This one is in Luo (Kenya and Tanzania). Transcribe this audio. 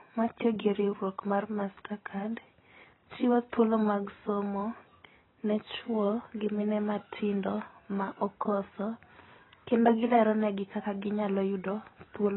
matiyo gi riwruok mar master card chiwo thuolo mag somo ne chuo gi mine matindo ma okoso. Kendo gilero ne gi kaka ginyalo yudo thuolo